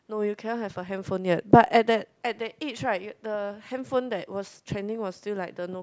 no you cannot have a handphone yet but at that at that age right you the handphone that was trending was still like the